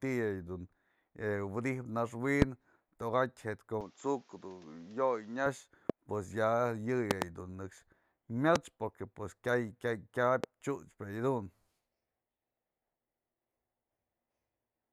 ti'i dun wydyjpë naxwin tokatë je tsu'uk yo'oy nyaxpues ya, yë jay dun nyëkxë myat's pues kyay, kyapë chyuchpë yay jedun.